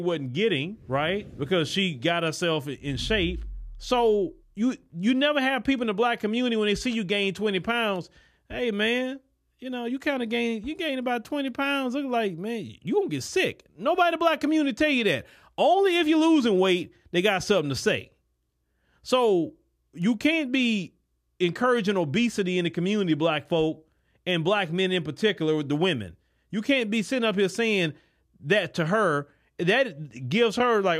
wasn't getting, right? Because she got herself in shape. So you you never have people in the black community when they see you gain 20 pounds. Hey man, you know, you kind of gain you gain about 20 pounds. Look like, man, you gonna get sick. Nobody in the black community tell you that. Only if you're losing weight, they got something to say. So you can't be encouraging obesity in the community, black folk, and black men in particular, the women. You can't be sitting up here saying that to her. That gives her like,